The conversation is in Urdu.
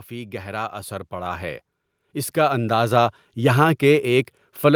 کافی گہرا اثر پڑا ہے اس کا اندازہ یہاں کے ایک